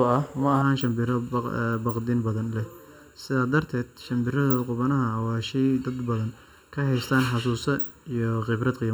ah ma aha shinbiro baqdin badan leh. Sidaas darteed, shinbiraha qubanaha ah waa shay dad badan ka haystaan xusuus iyo khibrado qiimo